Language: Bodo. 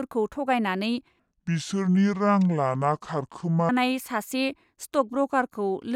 थगायनानै बिसोरनि रां लाना खारखोमानाय सासे स्ट'क ब्रकारखौ